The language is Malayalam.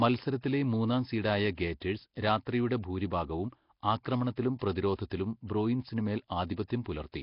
മത്സരത്തിലെ മൂന്നാം സീഡായ ഗേറ്റേഴ്സ് രാത്രിയുടെ ഭൂരിഭാഗവും ആക്രമണത്തിലും പ്രതിരോധത്തിലും ബ്രൂയിൻസിനുമേൽ ആധിപത്യം പുലർത്തി.